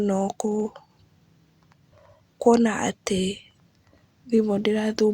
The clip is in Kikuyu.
mũno kuona atĩ thimũ ndĩrathumbũra.